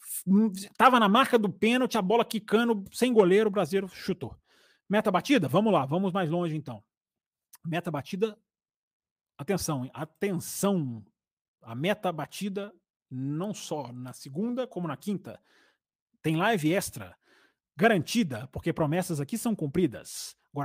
tava na marca do pênalti, a bola quicando, sem goleiro, o Brasileiro chutou. Meta batida? Vamos lá, vamos mais longe então. Meta batida. Atenção, hein? atenção. A meta batida não só na segunda, como na quinta. Tem live extra garantida, porque promessas aqui são cumpridas. Agora,